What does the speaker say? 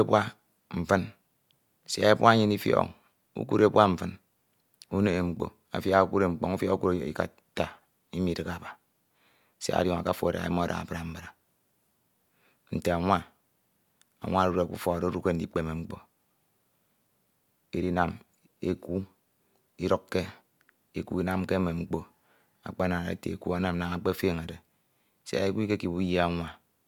mkpo, afiak okud mkpọñ ufiak okud ọyohọ ikata imidighe aba siak ọdiọñọke afo ada e ada ada abrambra. Ntie anwa, anwo odude k’ufọk do oduke ndikpeme mkpo idinam eku iduke, eku inamke mme mkpo akpanade nte e iku anam naña eku ekpeteñede siak eku ikekip uyi anwa